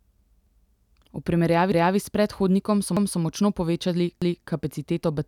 V primerjavi s predhodnikom so močno povečali kapaciteto